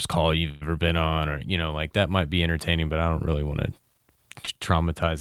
call you've ever been on or you know like that might be entertaining, but I don't really want to traumatize